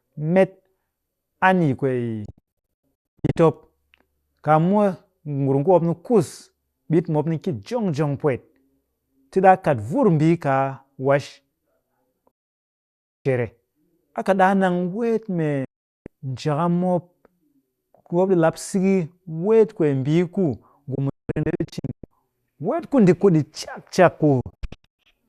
met an yi kwee ɓit mop. ngurum ku mop ni kus. Ɓit mu mop ni ki jong jong pwet. Ti ɗaa kat vur mbii kaa wash mushere. A kɨ ɗaa nang weet mee njakam mop. Mop ɗi laps siki weet kwee mbii ku ngu mushere ndi ɗi cin. Weet ku ndi kuɗi cak cak ku